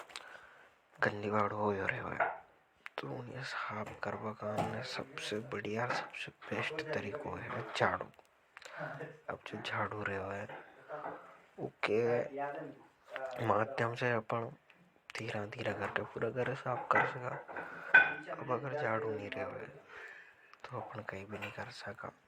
गंड़ीबाड़ होयो रेवे े है तो उन्हें साफ करवकान में सबसे बढ़ियार सबसे बेस्ट तरीको है झाड़ू अब जो झाड़ू रेवे उके। माध्यम से अपना धीरा धीरा करके पूरा घर साप कर सका। अब अगर, तो अपने कहीं भी